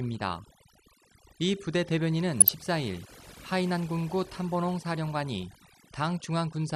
지배적입니다. 이 부대 대변인은 14일 하이난군구 탐본홍 사령관이 당 중앙군사위